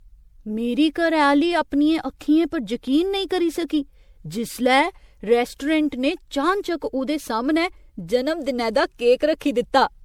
मेरी घरैआह्‌ली अपनियें अक्खियें पर जकीन नेईं करी सकी जिसलै रैस्टोरैंट ने चानचक्क उ'दे सामनै जनम दिनै दा केक रक्खी दित्ता।